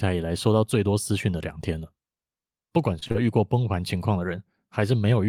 台以来收到最多私讯的两天了。不管是有遇过崩盘情况的人，还是没有遇